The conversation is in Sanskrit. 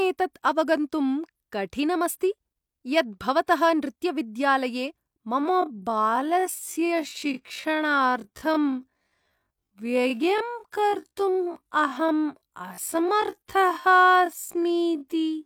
एतत् अवगन्तुं कठिनम् अस्ति यत् भवतः नृत्यविद्यालये मम बालस्य शिक्षणार्थं व्ययं कर्तुम् अहं असमर्थः अस्मि इति?